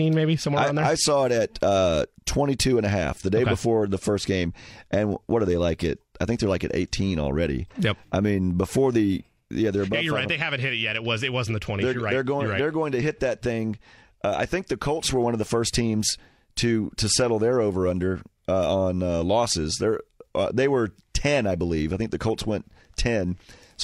maybe somewhere I, around there. I saw it at uh, 22 and a half the day okay. before the first game. And what are they like it? I think they're like at 18 already. Yep. I mean, before the yeah, they're above. Yeah, you're right. They haven't hit it yet. It was it wasn't the 20s. They're, you're right. They're going. Right. They're going to hit that thing. Uh, I think the Colts were one of the first teams to to settle their over under uh, on uh, losses. They're uh, they were 10, I believe. I think the Colts went 10. So